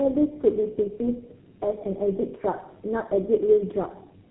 cannabis could be perceived as an exit drug not a gateway drug